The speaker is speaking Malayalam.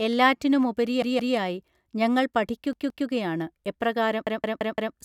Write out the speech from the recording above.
എല്ലാറ്റിനുമുപരിയായി ഞങ്ങൾ പഠിക്കുകയാണ് എപ്രകാരം